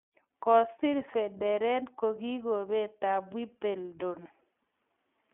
Kosir Federer kikombetap Wimbeldon